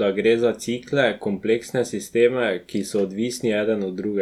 da gre za cikle, kompleksne sisteme, ki so odvisni eden od